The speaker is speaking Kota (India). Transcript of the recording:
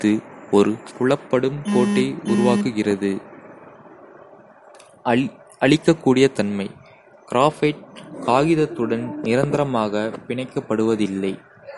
ஒரு புலப்படும் கோட்டை உருவாக்குகிறது. அழிக்கக்கூடிய தன்மை கிராஃபைட் காகிதத்துடன் நிரந்தரமாக பிணைக்கப்படுவதில்லை,